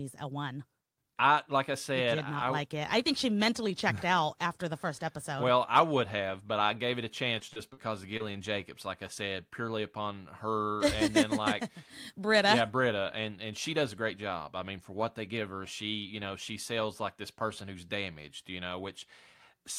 a one. I like I said, I did not I, like it. I think she mentally checked out after the first episode. Well, I would have, but I gave it a chance just because of Gillian Jacobs. Like I said, purely upon her, and then like Britta, yeah, Britta, and and she does a great job. I mean, for what they give her, she you know she sells like this person who's damaged, you know, which